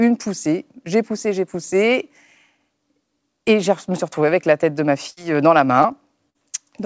une poussée. J'ai poussé, j'ai poussé. Et je me suis retrouvée avec la tête de ma fille dans la main.